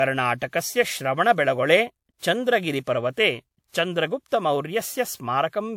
कर्णाटकस्य श्रवणबेळगोळे, चन्द्रगिरिपर्वते चन्द्रगुप्तमौर्यस्य स्मारकं